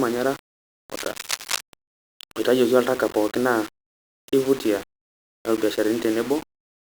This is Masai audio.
ormanyara oitayioki oltaka pookin naa, ki vutia. Keeu irbiasharani tenebo,